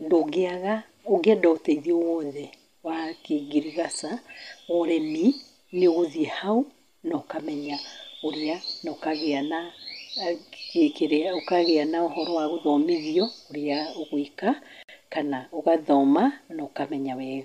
ndũngĩaga ũngĩenda ũteithio o wothe wa kĩngirigaca, ũrĩmi nĩũgũthĩ hau no kamenya ũrĩa na ũkagĩa na ũhoro wa gũthomithia ũrĩa ũgwĩka kana ũgathoma no kamenya wega